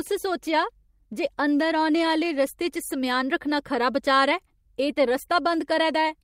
सोचेआ जे अंदर औने आह्‌ले रस्ते च सम्यान रक्खना खरा बचार ऐ? एह् ते रस्ता बंद करै दा ऐ।